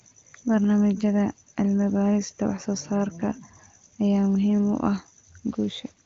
Barnaamijyada cilmi-baarista wax-soo-saarka ayaa muhiim u ah guusha.